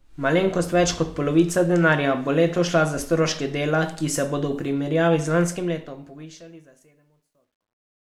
Malenkost več kot polovica denarja bo letos šla za stroške dela, ki se bodo v primerjavi z lanskim letom povišali za sedem odstotkov.